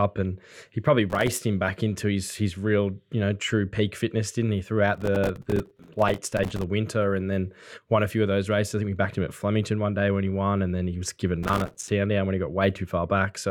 up, and he probably raced him back into his his real, you know, true peak fitness, didn't he? Throughout the the late stage of the winter, and then won a few of those races. I think we backed him at Flemington one day when he won, and then he was given none at Sandown when he got way too far back.